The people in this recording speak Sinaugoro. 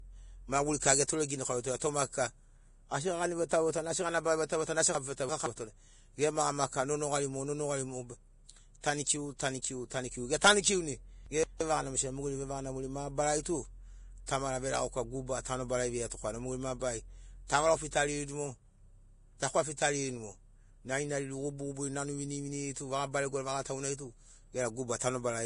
maguri kika getore ginikaurito be toma kika asi gagani vetauvetauni asi ganaba vetauvetauni asi gakafu vetauvetauni gem agama kika nonogari nonogaribe tanikiu tanikiu tanikiu getanikiuni gevevaga namoni senagi mogeri vevaga namori mabarari tu tamara veregauka guba tanobara eveiato korana mogeri mabarari ta varo fiutarini mogo takwa fiutarini mogo narinariri gubagubari nani viniviniri tu vaga barego vaga taunari tug era guba tanobara